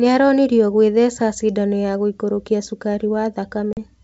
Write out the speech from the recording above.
Nĩ aronirio kwitheca cindano ya guikũrũkia cukari wa thakame.